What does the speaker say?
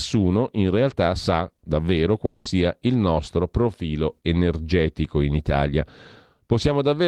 nessuno in realtà sa davvero quale sia il nostro profilo energetico in Italia. Possiamo davvero